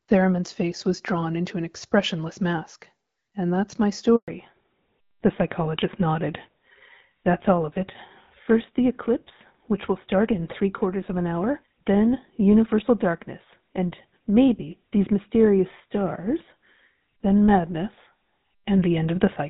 Theremon's face was drawn into an expressionless mask. And that's my story. The psychologist nodded. That's all of it. First, the eclipse, which will start in three quarters of an hour, then, universal darkness, and maybe these mysterious stars, then, madness, and the end of the